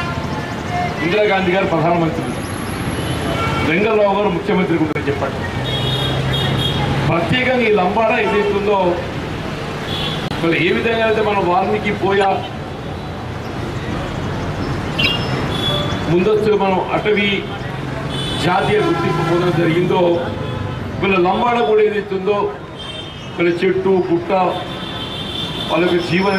ఇందిరాగాంధీ గారు ప్రధానమంత్రి రంగరావు గారు ముఖ్యమంత్రి ఉంటారని చెప్పాడు ప్రత్యేకంగా ఈ లంబాడా ఏదైతుందో మరి ఏ విధంగా అయితే మనం వాల్మీకి పోయా ముందస్తు మనం అటవీ జాతీయ గుర్తింపు పొందడం జరిగిందో వీళ్ళ లంబాడ కూడా ఏదైతుందో వీళ్ళ చెట్టు గుట్ట వాళ్ళ జీవన